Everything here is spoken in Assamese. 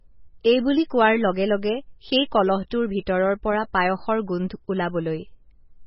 এইবুলি কোৱাৰ লগে লগে সেই কলহটোৰ ভিতৰৰপৰা পায়সৰ গোন্ধ ওলাবলৈ